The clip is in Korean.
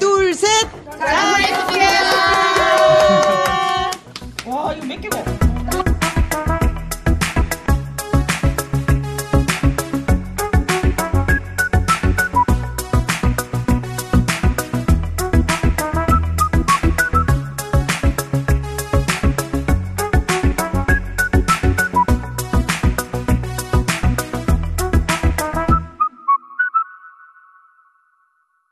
둘, 셋. 잘 먹겠습니다. 와, 이거 몇 개고?